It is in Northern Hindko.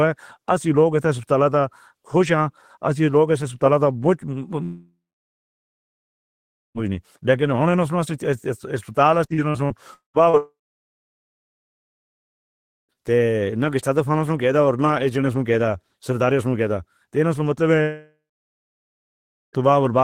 کوئی نہیں، لیکن۔